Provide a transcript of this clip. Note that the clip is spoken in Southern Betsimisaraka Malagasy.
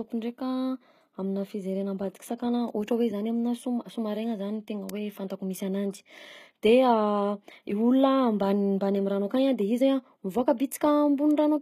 ndraika aminà fizerena ambadiky sakana ohatra hoe zany aminà sous ma- sous-marin-gna zany no tegna hoe fantako misy ananjy, de i olona ambanimbany am'rano akagny a de izy a mivoaka bitika ambony rano